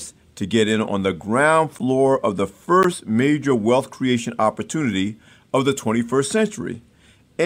to get in on the ground floor of the first major wealth creation opportunity of the 21st century